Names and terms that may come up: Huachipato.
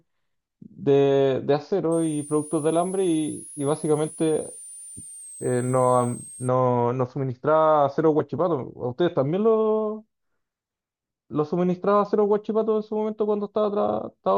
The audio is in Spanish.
de, de acero y productos de alambre y, y básicamente eh, nos no, nos suministraba acero Huachipato. ¿A ustedes también lo, lo suministraba acero Huachipato en su momento cuando estaba, tra- estaba